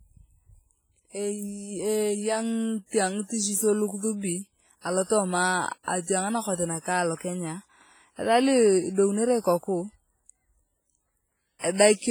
eyeiiii eyei ngatichisio lukusubi alotooma atiang itakothi naka a lokenya etha lo idounere ikoku edakio